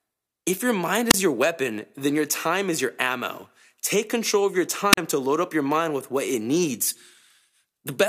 If your mind is your weapon, then your time is your ammo. Take control of your time to load up your mind with what it needs. The best